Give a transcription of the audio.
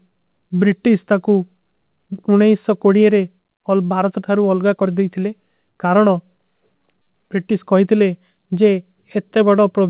ବ୍ରିଟୀଜ ତକୁ। ନୁନୈସ୍ଯୋ କୋଡିଯରେ ଅଲ ବାରତ ଥରୂ ଅଲଗା କରଦୀ ଥିଲେ କାରଣୋ। ବ୍ରିଟୀଜ କହୀ ଥିଲେ ଜେ ଇତ୍ତେ ବଡା